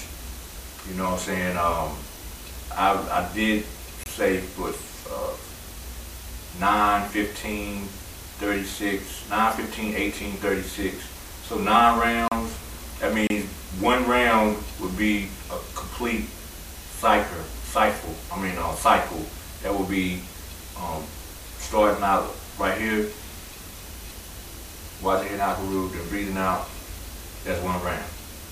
You know what I'm saying? Um, I, I did say with uh, 9, 15, 36, 9, 15, 18, 36. So nine rounds, that means one round would be a complete cycle, cycle, I mean a cycle that would be um, starting out right here, watching it out roof, then breathing out, that's one round.